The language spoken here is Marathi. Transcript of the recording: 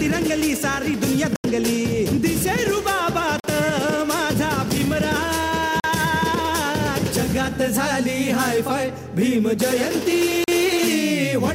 रंगली सारी दुनिया दंगली दिसे रुबाबात माझा भीमरा जगात झाली hi fi Bhim Jayanti one